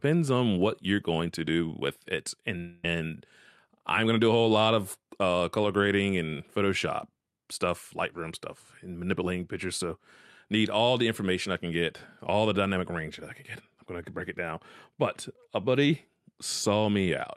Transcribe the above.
depends on what you're going to do with it in end. I'm going to do a whole lot of uh, color grading and Photoshop stuff, Lightroom stuff, and manipulating pictures. So, need all the information I can get, all the dynamic range that I can get. I'm going to break it down. But a buddy saw me out